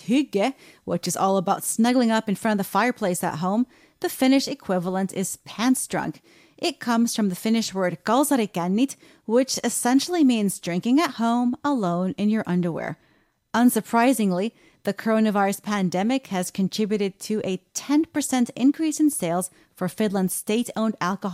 hygge, which is all about snuggling up in front of the fireplace at home. The Finnish equivalent is pants drunk. It comes from the Finnish word kalsarikannit, which essentially means drinking at home alone in your underwear. Unsurprisingly, the coronavirus pandemic has contributed to a 10% increase in sales for Finland's state owned alcohol